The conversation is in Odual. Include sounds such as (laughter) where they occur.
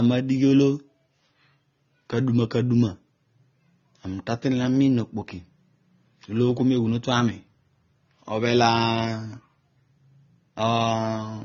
ami nodighi odo ka dume kaduma ami tadolini amiin okpoki olo okuan oghunotu am. (unintelligible) obhel eghunotu am,